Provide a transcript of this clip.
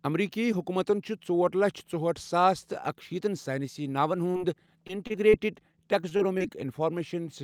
امریکی حکومتَن چھ ژور لچھ ژُہٲٹھ ساس تہٕ اکشیٖتن ساینسی ناون ہُند انٹگریٹِڈ ٹیکزانومک انفارمیشن